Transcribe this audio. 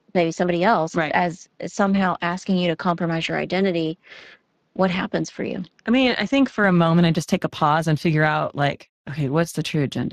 maybe somebody else right. as somehow asking you to compromise your identity, what happens for you? I mean, I think for a moment I just take a pause and figure out like, okay, what's the true agenda